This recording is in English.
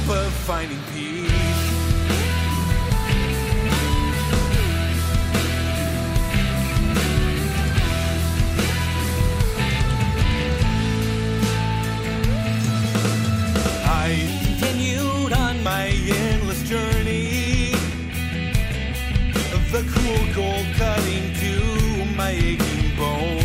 finding peace. I continued on my endless journey the cool gold cut.